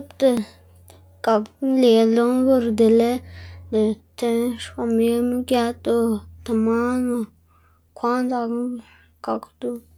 tipta gak nle ldo'ná por dele lëꞌ tib xfamilma gët ota tib man o kwaꞌn dzakma gakdu.